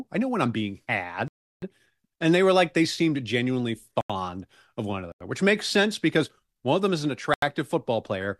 I know when I'm being had, and they were like they seemed genuinely fond of one another, which makes sense because one of them is an attractive football player,